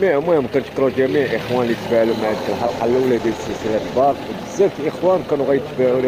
المهم كنشكروا جميع الاخوان اللي تفاعلوا مع هذيك الحلقه الاولى ديال سلسله باك بزاف الاخوان كانوا غيتفاعلوا